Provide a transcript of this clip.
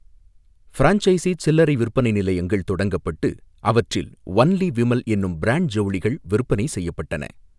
Franchisee சில்லறை விற்பனை நிலையங்கள் தொடங்கப்பட்டு, அவற்றில் "ஒன்லி விமல்" என்னும் பிராண்ட் ஜவுளிகள் விற்பனை செய்யப்பட்டன.